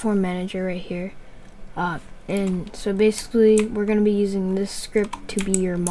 manager right here. Uh, and so basically, we're going to be using this script to be your mod